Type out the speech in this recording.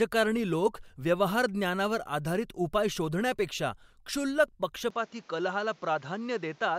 राजकारणी लोक व्यवहार ज्ञानावर आधारित उपाय शोधण्यापेक्षा क्षुल्लक पक्षपाती कलहाला प्राधान्य देतात